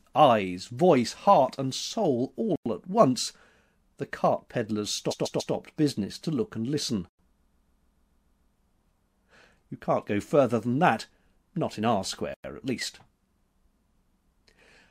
eyes, voice, heart, and soul all at once, the cart pedlars stopped business to look and listen. You can't go further than that, not in our square at least.